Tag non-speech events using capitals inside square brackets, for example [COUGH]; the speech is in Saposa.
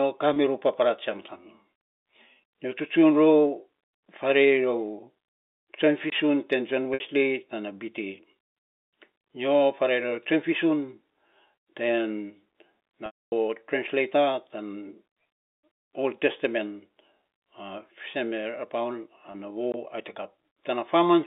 kamirou papara tsian kan, nyo tsi tsun rou farei rou tioiny fisun ten john wesly ana bta nyo farei rou a tsioiny fisun tan trenseleit a tan old testament [HESITATION] fisen men rapaun ana vou ai te kaf, tana faman